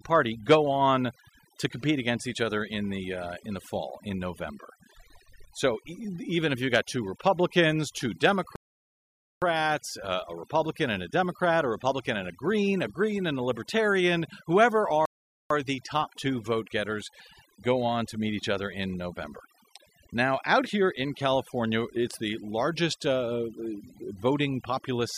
party go on to compete against each other in the in the fall in November. So e- even if you got two Republicans, two Democrats, uh, a Republican and a Democrat, a Republican and a Green, a Green and a Libertarian, whoever are the top two vote getters, go on to meet each other in November. Now, out here in California, it's the largest uh, voting populous